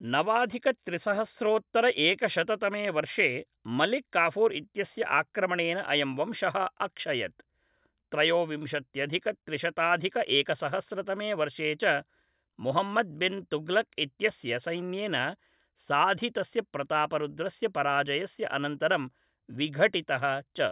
नवाधिकत्रिसहस्रोत्तरएकशततमे वर्षे मलिक् काफ़ूर् इत्यस्य आक्रमणेन अयं वंशः अक्षयत् त्रयोविंशत्यधिकत्रिशताधिकएकसहस्रतमे वर्षे च मुहम्मद्‌ बिन् तुग्लुक् इत्यस्य सैन्येन साधितस्य प्रतापरुद्रस्य पराजयस्य अनन्तरं विघटितः च